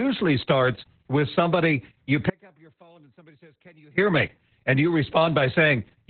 usually starts with somebody, you pick hear me? And you respond by saying,